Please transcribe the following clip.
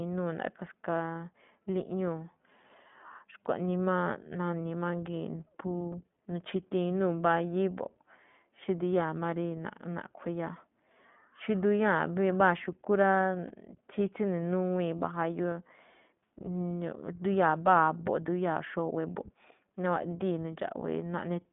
inúu̱, na̱ꞌkha̱ líꞌñúu̱, xkuaꞌnii máꞌ, nuni̱i̱ mangii̱n phú nu̱chi̱thii̱n inúu̱ mbayíí mbo̱ꞌ, xí ndiyáa̱ máꞌ rí naꞌkho̱, naꞌkho̱ iyáa̱. Xí nduyáa̱ mbáa xu̱kú rá, tsí tsíne̱ nuwii̱n mbá jayu, nduyáa̱ mbáa a̱bo̱ꞌ, nduyáa̱ mbáa xo̱we̱ mbo̱ꞌ, nawaꞌdíi̱n nu̱ndxa̱ꞌwe̱e̱, naꞌne